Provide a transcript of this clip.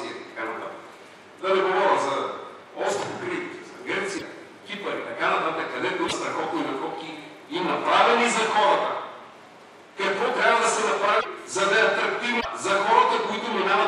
за да е атрактивно за хората, които минават